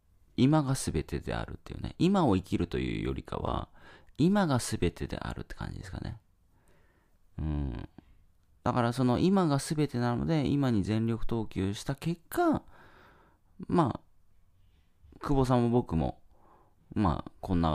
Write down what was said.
今が全てであるっていうね。今を生きるというよりかは、今が全てであるって感じですかね。うん。だからその今が全てなので、今に全力投球した結果、まあ、久保さんも僕も、まあ、こんな